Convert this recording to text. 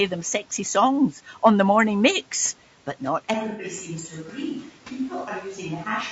them sexy songs on the morning mix but not everybody seems to agree. People are using the hashtag